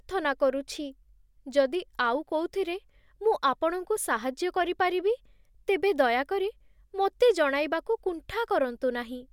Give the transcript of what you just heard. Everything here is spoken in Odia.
ପ୍ରାର୍ଥନା କରୁଛି! ଯଦି ଆଉ କୋଉଥିରେ ମୁଁ ଆପଣଙ୍କୁ ସାହାଯ୍ୟ କରିପାରିବି, ତେବେ ଦୟାକରି ମୋତେ ଜଣାଇବାକୁ କୁଣ୍ଠା କରନ୍ତୁ ନାହିଁ।